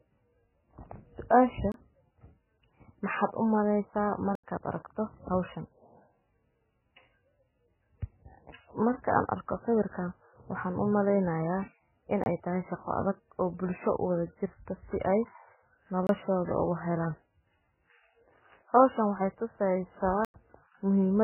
Su'aasha maxad umaleysaa markaad aragto hawshan? Marka aan arko sawirkana, waxaan umaleynayaa in ay tahay shaqo adag oo bulsho u wada jirta si ay noloshoda uga helaan. Hawshan waxay tusaysaa muhiimadda